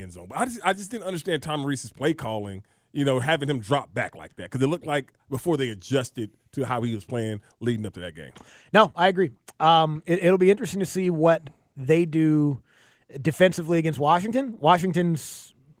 end zone. But I just, I just didn't understand Tom Rees's play calling. You know, having him drop back like that because it looked like before they adjusted to how he was playing leading up to that game. No, I agree. Um, it, it'll be interesting to see what they do defensively against Washington. Washington's